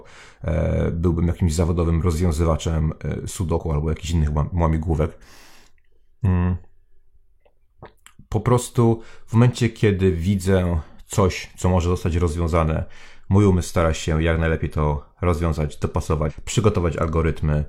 e, byłbym jakimś zawodowym rozwiązywaczem e, sudoku albo jakichś innych łamigłówek. Mm. Po prostu w momencie, kiedy widzę coś, co może zostać rozwiązane, mój umysł stara się jak najlepiej to rozwiązać, dopasować, przygotować algorytmy.